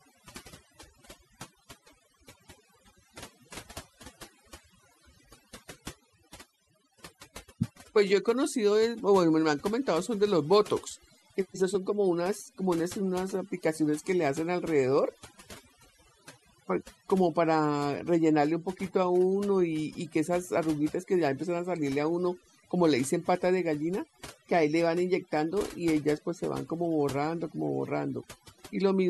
pues yo he conocido, es- o bueno, me lo han comentado, son de los Botox, que esos son como unas, como unas, unas aplicaciones que le hacen alrededor pa- como para rellenarle un poquito a uno y, y que esas arruguitas que ya empiezan a salirle a uno, como le dicen patas de gallina, que ahí le van inyectando y ellas pues se van como borrando, como borrando. Y lo mismo